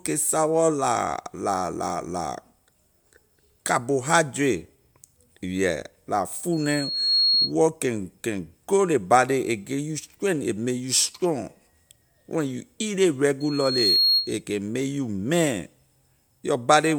cassawor la la la la carbohydrate yeah la food neh where can can grow ley body a give you strength a may you strong when you eat ley regularly a can may you man your body